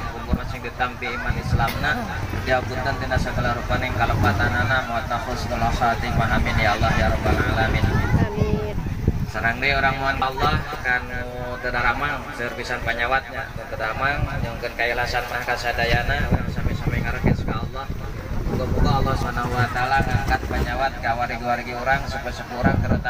kuburna masing ditampi iman islamna ya punten tina segala rupanya kalepatanana muatna khusnul khatimah amin ya Allah ya rabbal alamin amin sarang deh orang mohon ke Allah kan tedara servisan serpisan panyawatnya tedara ramang nyungkeun kailasan manah kasadayana ngarahkan ke Allah moga-moga Allah subhanahu wa ta'ala ngangkat penyawat ke warga orang sepupu orang terutami